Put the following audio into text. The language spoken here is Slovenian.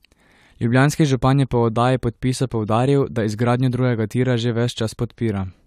Ljubljanski župan je po oddaji podpisa poudaril, da izgradnjo drugega tira že ves čas podpira.